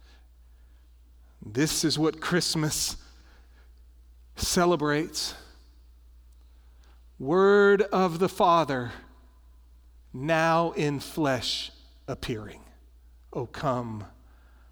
This is what Christmas celebrates. Word of the Father now in flesh appearing. Oh, come,